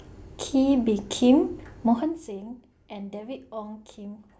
Kee Bee Khim Mohan Singh and David Ong Kim